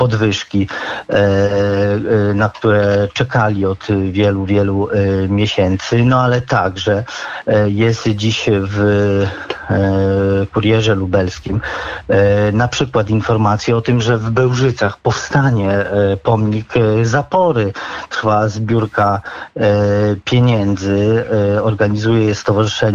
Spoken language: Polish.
podwyżki, e, na które czekali od wielu, wielu miesięcy. No ale także jest dziś w E, kurierze lubelskim e, na przykład informacje o tym, że w Bełżycach powstanie e, pomnik zapory, trwa zbiórka pieniędzy, organizuje je Stowarzyszenie